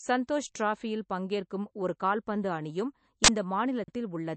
சந்தோஷ் டிராபியில் பங்கேற்கும் ஒரு கால்பந்து அணியும் இந்த மாநிலத்தில் உள்ளது.